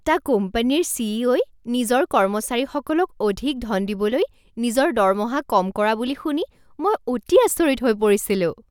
এটা কোম্পানীৰ চি.ই.অ.'ই নিজৰ কৰ্মচাৰীসকলক অধিক ধন দিবলৈ নিজৰ দৰমহা কম কৰা বুলি শুনি মই অতি আচৰিত হৈ পৰিছিলোঁ।